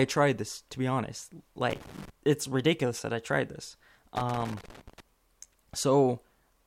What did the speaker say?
I tried this, to be honest. Like, it's ridiculous that I tried this. Um, so